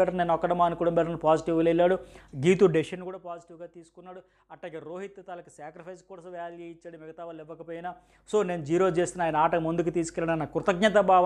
better నేను ఒక్కడమా అనుకోవడం better పాజిటివ్గా వెళ్ళాడు గీతు డెసిషన్ కూడా పాజిటివ్గా తీసుకున్నాడు అట్లాగే రోహిత్ తనకి సాక్రిఫైస్ కూడా వాల్యూ ఇచ్చాడు మిగతా వాళ్ళు ఇవ్వకపోయినా సో నేను జీరో చేసిన ఆయన ఆట ముందుకు తీసుకెళ్ళిన కృతజ్ఞత